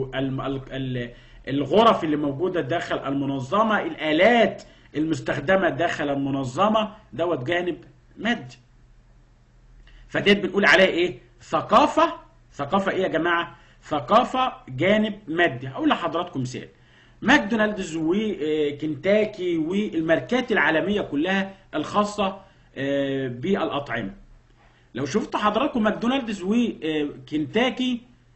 الغرف اللي موجودة داخل المنظمة الآلات المستخدمة داخل المنظمة دوت جانب مادي فديت بنقول عليها ايه ثقافة ثقافة ايه يا جماعة ثقافة جانب مادي هقول لحضراتكم مثال ماكدونالدز وكنتاكي آه، والماركات العالمية كلها الخاصة آه، بالأطعمة لو شفت حضراتكم ماكدونالدز وكنتاكي